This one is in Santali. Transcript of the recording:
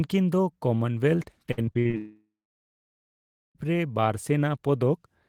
ᱩᱱᱠᱤᱱ ᱫᱚ ᱠᱚᱢᱚᱱᱳᱭᱮᱞᱛᱷ ᱴᱮᱱᱯᱤᱱ ᱨᱮ ᱵᱟᱨ ᱥᱚᱱᱟ ᱯᱚᱫᱚᱠ